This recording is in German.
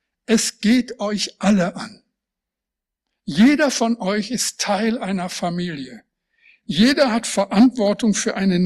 es geht euch alle an. Jeder von euch ist Teil einer Familie. Jeder hat Verantwortung für eine